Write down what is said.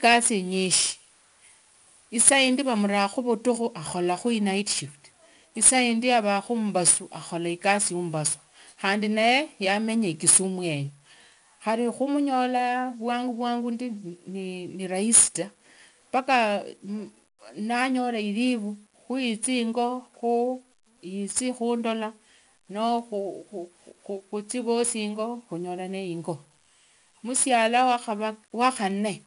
igasi ingishi isaindi vamurakhu vutukhu akhorakhu inight shift isaindi avukhu mbusu akholakhu igasi ya mbusu khandi naye yamenya ikisumu yeyo khari khumunyola vavngu vawangu ndi nirahisi ta paka nanyola irifu khuyize inyo khuyizi khundola noo khuzii vosi yingo khulolanire ingo. Musiala wakhanne,